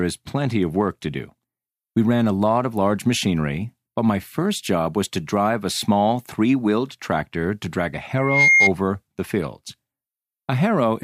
is plenty of work to do. We ran a lot of large machinery, but my first job was to drive a small three wheeled tractor to drag a harrow over the fields. A harrow